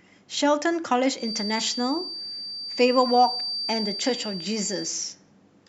Shelton College International Faber Walk and The Church of Jesus